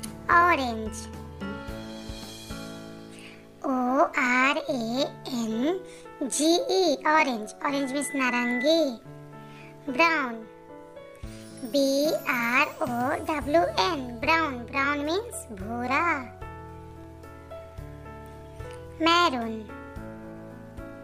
orange O R A N G E orange orange means नारंगी brown B R O W N brown brown means भूरा maroon